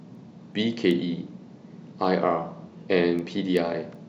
B K E I R and P D I